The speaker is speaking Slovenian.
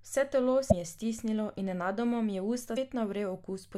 Vse telo mi je stisnilo in nenadoma mi je v usta spet navrel okus